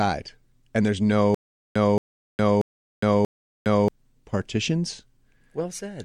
outside, and there's no partitions. Well said.